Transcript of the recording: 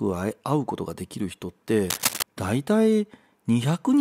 く会うことができる人って大体200